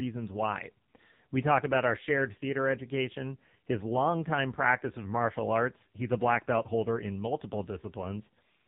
Reasons Why. We talk about our shared theater education, his longtime practice of martial arts. He's a black belt holder in multiple disciplines.